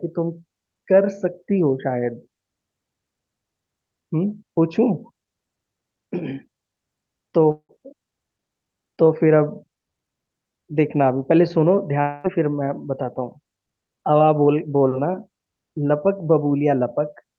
कि तुम कर सकती हो शायद हम्म पूछूं तो तो फिर अब देखना अभी पहले सुनो ध्यान फिर मैं बताता हूँ अब आप बोल बोलना लपक बबूलिया लपक